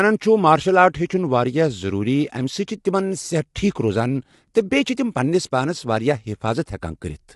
چھُ martial art ہیٚچھُن واریاہ ضٔروٗری اَمہِ سۭتۍ چھِ تِمَن صحت ٹھیٖک روزان تہٕ بیٚیہِ چھِ تِم پنٛنِس پانَس واریاہ حفاطت ہٮ۪کان کٔرِتھ